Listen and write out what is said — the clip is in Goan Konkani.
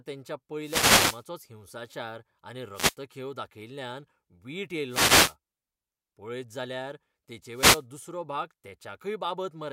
तेंच्या पयल्या सिनेमाचोच हिंसाचार आनी रक्तखेव दाखयिल्ल्यान वीट येयल्लो म्हाका. पळयत जाल्यार तेचेवेलो दुसरो भाग तेच्याकय बाबत मरे.